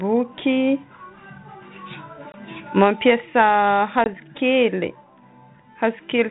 boky, mampiasa hazokely, hazokely